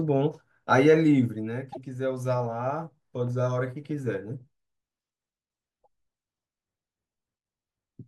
bom. Aí é livre, né? Quem quiser usar lá, pode usar a hora que quiser, né?